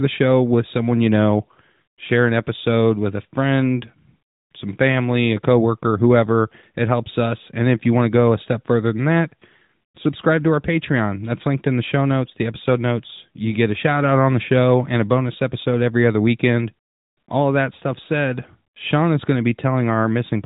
the show with someone you know, share an episode with a friend, some family, a coworker, whoever. It helps us. And if you want to go a step further than that, subscribe to our Patreon. That's linked in the show notes, the episode notes. You get a shout out on the show and a bonus episode every other weekend. All of that stuff said, Sean is going to be telling our missing